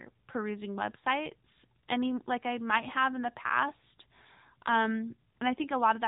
perusing websites any like I might have in the past. Um, and I think a lot of